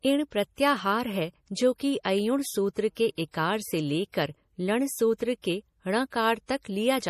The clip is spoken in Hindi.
इण् प्रत्याहार है जो कि अइउण् सूत्र के इकार से लेकर लण् सूत्र के णकार तक लिया